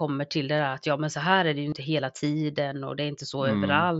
kommer till det där att ja, men så här är det ju inte hela tiden och det är inte så mm. överallt